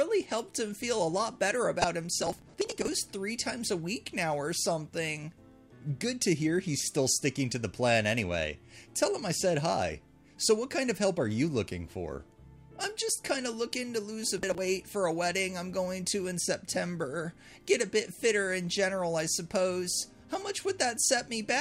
really helped him feel a lot better about himself. Think he goes three times a week now or something. Good to hear he's still sticking to the plan anyway. Tell him I said hi. So what kind of help are you looking for? I'm just kind of looking to lose a bit of weight for a wedding I'm going to in September. Get a bit fitter in general, I suppose. How much would that set me